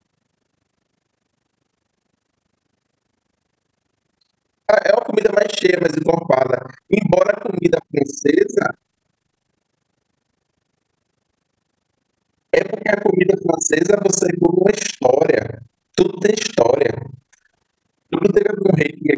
É uma comida mais cheia, mais encorpada. Embora a comida francesa, é porque a comida francesa você come uma história. Tudo tem história. Tudo teve algum rei que